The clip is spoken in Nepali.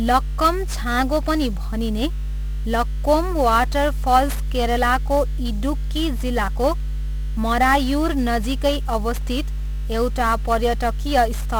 लक्कम छाँगो पनि भनिने लक्कोम वाटर फल्स केरलाको इडुक्की जिल्लाको मरायुरनजिकै अवस्थित एउटा पर्यटकीय स्थल